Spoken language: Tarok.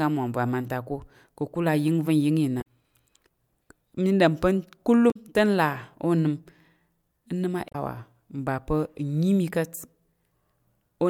g ng mwa ngbwai amanta ko. Kakul a yəng vo ng yəng inan. Mə dom pa "kulum" tə ng la o nəm. Ng nəm a power" ba pa ng